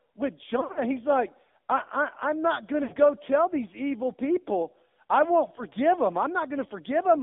with Jonah, he's like, I, I, am not going go tell these evil people I won't forgive them. I'm not going to forgive them.